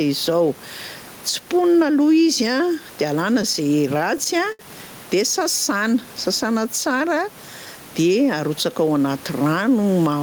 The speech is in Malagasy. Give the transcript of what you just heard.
de zao: tsimponina aloha izy a, de alana zay ratsy a de sasana, sasana tsara, de arotsaka ao anaty rano ma-